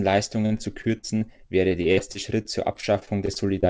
zu kürzen, wäre der erste Schritt zur Abschaffung des